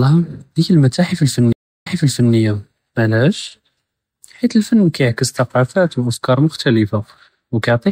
היא אלמתאחף אלפניה، מע אלעלם، חית אלפן יעקס אלת'קאפאת ואפכאר מכתלפה، אוא יעטיכ